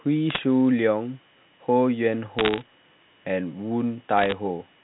Wee Shoo Leong Ho Yuen Hoe and Woon Tai Ho